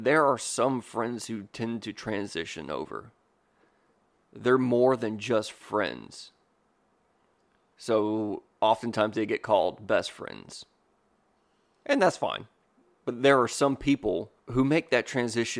there are some friends who tend to transition over. They're more than just friends. So oftentimes they get called best friends. And that's fine. But there are some people who make that transition